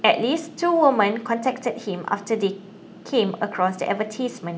at least two women contacted him after they came across the advertisements